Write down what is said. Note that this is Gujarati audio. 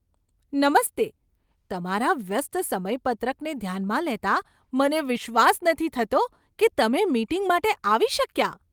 નમસ્તે! તમારા વ્યસ્ત સમયપત્રકને ધ્યાનમાં લેતાં મને વિશ્વાસ નથી થતો કે તમે મીટિંગ માટે આવી શક્યા.